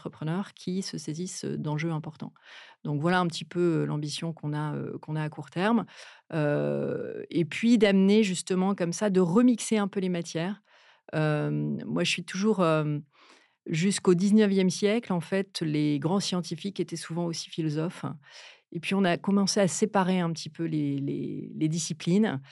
entrepreneurs qui se saisissent d'enjeux importants. Donc voilà un petit peu euh, l'ambition qu'on a, euh, qu'on a à court terme. et puis d'amener justement comme ça, de remixer un peu les matières. moi, je suis toujours... Jusqu'au 19e siècle, en fait, les grands scientifiques étaient souvent aussi philosophes. Et puis on a commencé à séparer un petit peu les disciplines.